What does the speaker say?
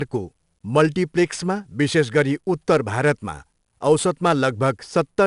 मल्टिप्लेक्समा, विशेष गरी उत्तर भारतमा औसतमा लगभग सत्तर